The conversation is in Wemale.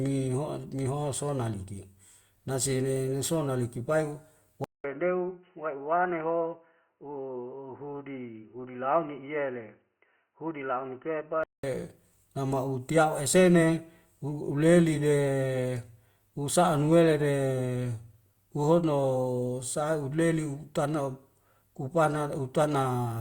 mi ho'o miholsona diki nasede nasoa naliki pae wae wendeu wae uwane ho u uhudi hudi laun ni iyele hudi laun nike pai nama utiaho esene hu'uleli de usa'a nuwele de uhodno sai uleli utanok kupana leutana